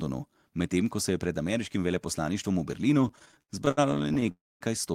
Londonu, medtem ko se je pred ameriškim veleposlaništvom v Berlinu zbralo le nekaj sto